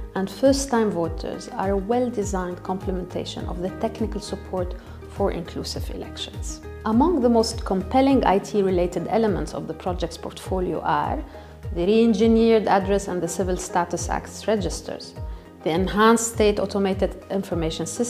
and first-time voters are a well-designed complementation of the technical support for inclusive elections. Among the most compelling IT-related elements of the project's portfolio are the re-engineered address and the civil status acts registers, the Enhanced State Automated Information System